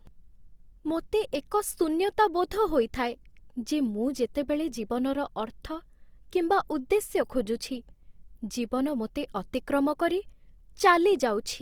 ମୋତେ ଏକ ଶୂନ୍ୟତାବୋଧ ହୋଇଥାଏ ଯେ ମୁଁ ଯେତେବେଳେ ଜୀବନର ଅର୍ଥ କିମ୍ବା ଉଦ୍ଦେଶ୍ୟ ଖୋଜୁଛି, ଜୀବନ ମୋତେ ଅତିକ୍ରମ କରି ଚାଲିଯାଉଛି